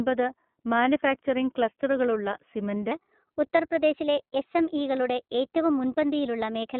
Manufacturing ക്ലസ്റ്ററുകളുള്ള cement, ഉത്തർപ്രദേശിലെ എസ്എംഇകളുടെ ഏറ്റവും മുൻപന്തിയിലുള്ള മേഖലയാണ്.